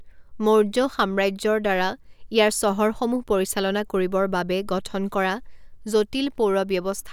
মৌৰ্য সাম্ৰাজ্যৰদ্বাৰা ইয়াৰ চহৰসমূহ পৰিচালনা কৰিবৰ বাবে গঠন কৰা জটিল পৌৰ ব্যৱস্থাৰ